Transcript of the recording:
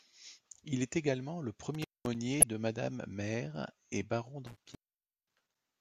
Il est également le premier aumônier de Madame Mère et baron